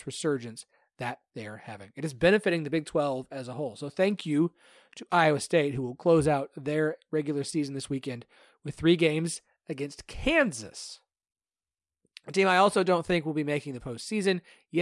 resurgence that they are having. It is benefiting the Big 12 as a whole. So thank you to Iowa State, who will close out their regular season this weekend with three games against Kansas. A team I also don't think will be making the postseason.